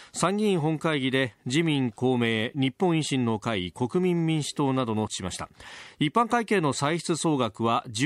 参議院本会議で自民公明日本維新の会国民民主党などの立しました一般会計の歳出総額は